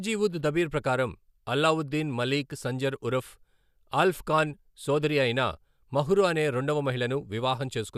ఉద్ దబీర్ ప్రకారం, అలావుద్దీన్, మలీక్ సంజర్ ఉరఫ్ ఆల్ప్ ఖాన్ సోదరి అయిన మహ్రు అనే రెండవ మహిళను వివాహం చేసుకున్నాడు.